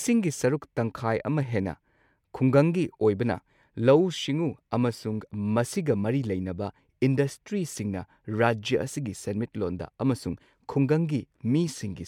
ꯃꯤꯁꯤꯡꯒꯤ ꯁꯔꯨꯛ ꯇꯪꯈꯥꯏ ꯑꯃ ꯍꯦꯟꯅ ꯈꯨꯡꯒꯪꯒꯤ ꯑꯣꯏꯕꯅ ꯂꯧꯎ ꯁꯤꯡꯎ ꯑꯃꯁꯨꯡ ꯃꯁꯤꯒ ꯃꯔꯤ ꯂꯩꯅꯕ ꯏꯟꯗꯁꯇ꯭ꯔꯤꯁꯤꯡꯅ ꯔꯥꯖ꯭ꯌ ꯑꯁꯤꯒꯤ ꯁꯦꯟꯃꯤꯠꯂꯣꯟꯗ ꯑꯃꯁꯨꯡ ꯈꯨꯡꯒꯪꯒꯤ ꯃꯤꯁꯤꯡꯒꯤ